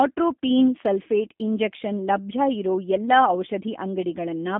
atropine sulphate injection ಲಭ್ಯ ಇರೋ ಎಲ್ಲಾ ಔಷಧಿ ಅಂಗಡಿಗಳನ್ನ